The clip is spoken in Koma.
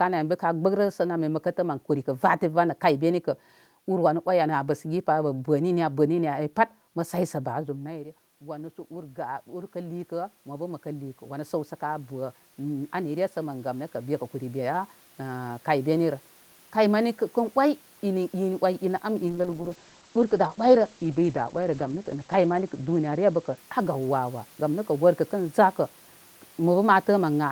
ka niya bə ka gbə grə sə nama məkə tə mən kuri kə və tin və nə kəy beni kə ur wanə oy ani a bəsə gi paya wo bə ninniya ə ninniya ay pat mə saysə ba zum nəyre. Wanə sə ur ga urkə likə mo bə məkə likə wanə gəwsə ka bə anire sə mən gam nəkə be kə kuri beya kay benirə kay mani kən oy inə in oy inə am in əlguru. Ur kəda oyrə i bə ida oyrə' gam nəkə nə kay mani kə duniya rəre a gaw wa'wa' gam nəkə wərkə kən za kə mobə ma tə mən ən